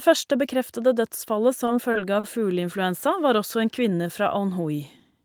første bekreftede dødsfallet som følge av fugleinfluensa var også en kvinne fra Anhui.